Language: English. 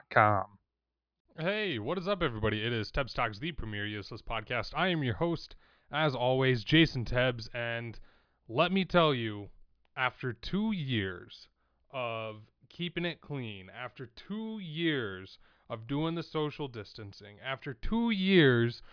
Hey, what is up, everybody? It is Tebs Talks, the premier useless podcast. I am your host, as always, Jason Tebs. And let me tell you, after two years of keeping it clean, after two years of doing the social distancing, after two years